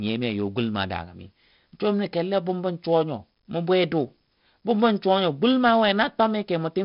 nyiya mi a yo gulma daga minəngo suwa mən gulma we nan twami ke mu tim